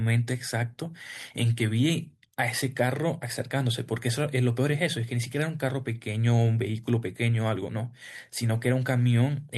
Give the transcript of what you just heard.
momento exacto en que vi a ese carro acercándose, porque eso, eh, lo peor es eso, es que ni siquiera era un carro pequeño un vehículo pequeño o algo, no, sino que era un camión